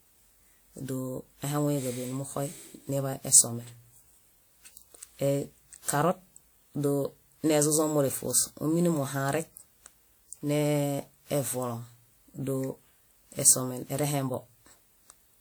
dóo áihaŋueġaḃe numuxoy neḃa esomen. Ekarot dóo nezozõ mórefos. Ominimuhãrek nevulõ. Dóo esomen erehembo.